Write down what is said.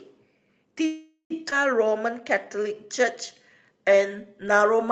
Titular Roman Catholic Church and Narooma